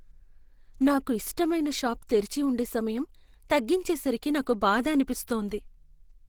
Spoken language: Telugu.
నాకు ఇష్టమైన షాపు తెరిచి వుండే సమయం తగ్గించే సరికి నాకు బాధ అనిపిస్తోంది.